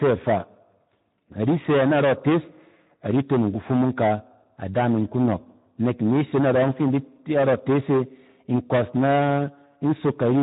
ifɛ faa. A di sɛ narↄ itees a di tonong kufumung ka ada min ku nↄk. Nek imi se narↄng fi-narↄɛ itees e, in kↄs na-in sok kari